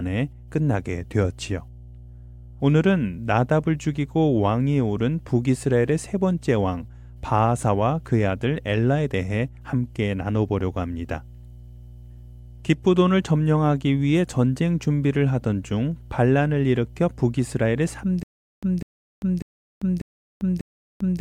만에 끝나게 되었지요. 오늘은 나답을 죽이고 왕이 오른 북이스라엘의 세 번째 왕 바하사와 그의 아들 엘라에 대해 함께 나눠보려고 합니다. 기프돈을 점령하기 위해 전쟁 준비를 하던 중 반란을 일으켜 북이스라엘의 3대